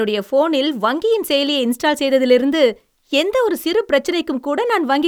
என்னுடைய போனில் வங்கியின் செயலியை இன்ஸ்டால் செய்திலிருந்து, எந்த ஒரு சிறு பிரச்சனைக்கும்கூட நான்